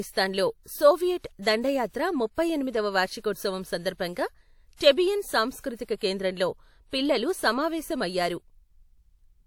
ఆఫ్ఘనిస్తాన్లో సోవియట్ దండయాత్ర ముప్పై ఎనిమిదవ వార్షికోత్సవం సందర్భంగా టెబియన్ సాంస్కృతిక కేంద్రంలో పిల్లలు సమావేశమయ్యారు.